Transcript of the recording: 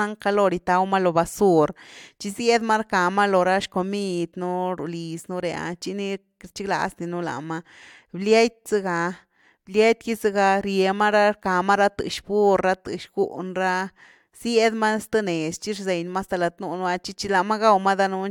caloo rithaw ma lo basur tchi sied ma rcka ma loo ra xcomid nú, ru liz nú ré ah, tchi ni queity rchiglaz di nú láma. Bliaty zega, bliaty gy zëga rie mara rcama ra thx burr ra thx gún ra, zyed ma zth nez tchi rzenyma hasta lath núnu, tchi chi lama gaw ma danunu